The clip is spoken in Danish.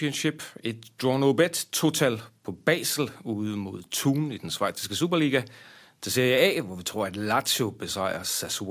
championship. Et draw no bet total på Basel ude mod Thun i den svejtiske Superliga. Til Serie A, hvor vi tror, at Lazio besejrer Sassuolo